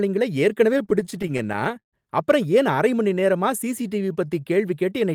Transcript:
ஏற்கனவே பிடிச்சுட்டீங்கன்னா, அப்புறம் ஏன் அரைமணிநேரமா சிசிடிவி பத்தி கேள்வி கேட்டு என்னை